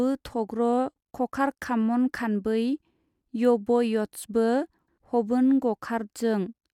जबोथग्र खखारखामनखानबै- यबयदसबो हबोनगखारदजों